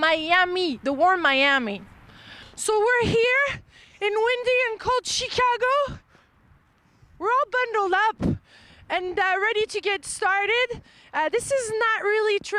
Miami, the warm Miami. So we're here in windy and cold Chicago. We're all bundled up and uh, ready to get started. Uh, this is not really